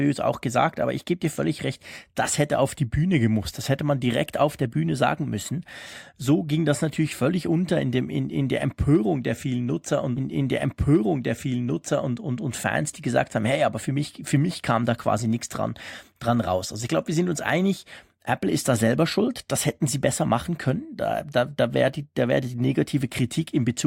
auch gesagt. Aber ich gebe dir völlig recht, das hätte auf die Bühne gemusst. Das hätte man direkt auf der Bühne sagen müssen. So ging das natürlich völlig unter in, dem, in, in der Empörung der vielen Nutzer und, und, und Fans, die gesagt haben, hey, aber für mich, für mich kam da quasi nichts dran, dran raus. Also ich glaube, wir sind uns einig, Apple ist da selber schuld, das hätten sie besser machen können. Da, da, da, wäre die, da die negative Kritik in Bezug